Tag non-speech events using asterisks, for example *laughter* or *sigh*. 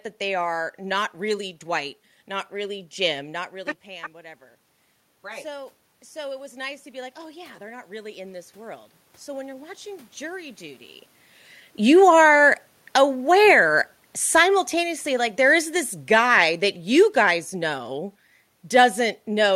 that they are not really Dwight, not really Jim, not really Pam, *laughs* whatever. Right. So so it was nice to be like, oh yeah, they're not really in this world. So when you're watching jury duty, you are aware simultaneously like there is this guy that you guys know doesn't know